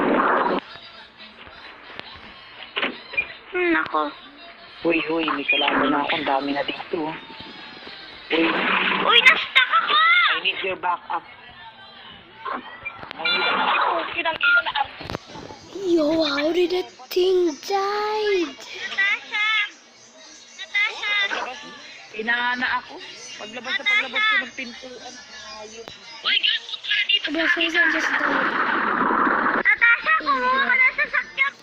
Hmm, nako. Uy, uy. May kalaban na ako. dami na dito. Uy. Uy, nastaka ka! I need your backup. Yo, how did that thing died? Natasha! Natasha! Pinaana ako. Paglabas sa paglabas ko ng pintuan. Ayos. Uy, gasok na dito. Gasok na just died. Natasha, kumuha ka na sa sakyan.